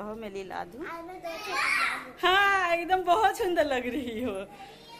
हो मेरी लादू हाँ एकदम बहुत सुंदर लग रही हो